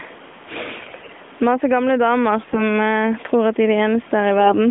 Masse gamle damer som tror at de er de eneste her i verden.